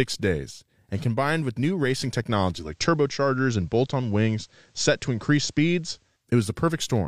days, and combined with new racing technology like turbochargers and bolt on wings set to increase speeds, it was the perfect storm